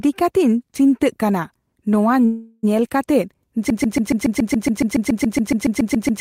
ᱠᱟᱛᱮᱧ ᱪᱤᱱᱛᱟᱹᱜ ᱠᱟᱱᱟ, ᱱᱚᱣᱟ ᱧᱮᱞ ᱠᱟᱛᱮᱜ ᱡᱮ